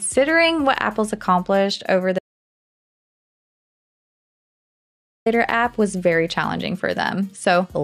Considering what Apple's accomplished over the calculator app was very challenging for them. So